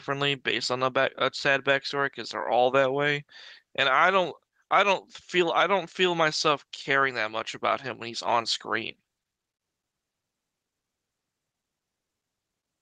differently based on a back a sad backstory because they're all that way, and I don't I don't feel I don't feel myself caring that much about him when he's on screen.